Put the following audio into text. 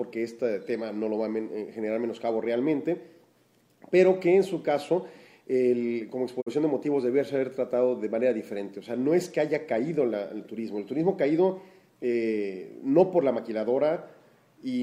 porque este tema no lo va a eh, generar menoscabo realmente, pero que en su caso, el, como exposición de motivos, debía ser tratado de manera diferente. O sea, no es que haya caído el turismo, el turismo ha caído eh, no por la maquiladora, y